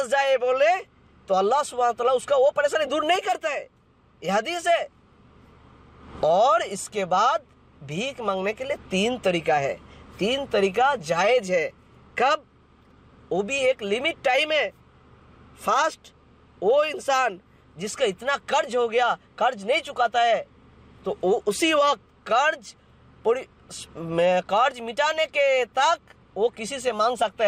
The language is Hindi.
जाए बोले तो अल्लाह सुबह तला उसका वो परेशानी दूर नहीं करता है यह हदीस है और इसके बाद भीख मांगने के लिए तीन तरीका है तीन तरीका जायज़ है कब वो भी एक लिमिट टाइम है फास्ट वो इंसान जिसका इतना कर्ज हो गया कर्ज नहीं चुकाता है तो वो उसी वक्त कर्ज पूरी कर्ज मिटाने के तक वो किसी से मांग सकता